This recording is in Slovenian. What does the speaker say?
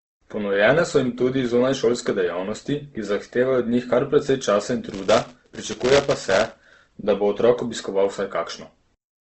Ponujene so jim tudi zunajšolske dejavnosti, ki zahtevajo od njih kar precej časa in truda, pričakuje pa se, da bo otrok obiskoval vsaj kakšno.